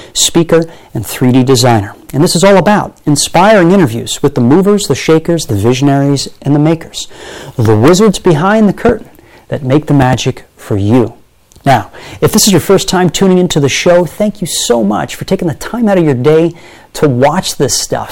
speaker, and 3D designer. And this is all about inspiring interviews with the movers, the shakers, the visionaries, and the makers, the wizards behind the curtain that make the magic for you. Now, if this is your first time tuning into the show, thank you so much for taking the time out of your day to watch this stuff.